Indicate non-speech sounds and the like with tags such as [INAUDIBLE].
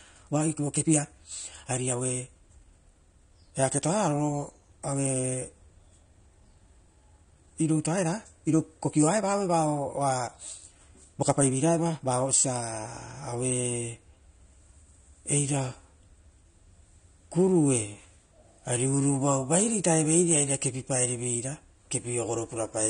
Voa evoa kepia ariaue eaketovara aue [HESITATION] evou kokioa eva auevao oavokapaiveira evoa auevao oisio osia eira kurue ari uruvau vaire ita evare airia kepipaerevera, kepi ogoro purapae